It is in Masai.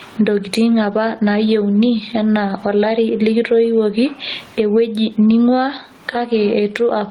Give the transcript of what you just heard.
ntokitin apa nayieuni ena olari likitounyieki, eweuji ningua kake etu